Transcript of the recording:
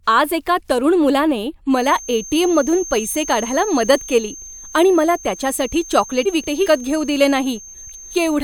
आज एका तरुण मुलाने मला ए.टी.एम.मधून पैसे काढायला मदत केली आणि मला त्याच्यासाठी चॉकलेटही विकत घेऊ दिले नाही. केवढा